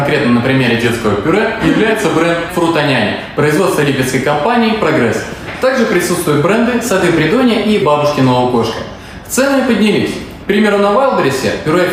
конкретно на примере детского пюре, является бренд «Фрутоняня» производство липецкой компании «Прогресс». Также присутствуют бренды «Сады Придонья» и Бабушкиного кошка». Цены поднялись. К примеру, на Вайлдберрисе пюре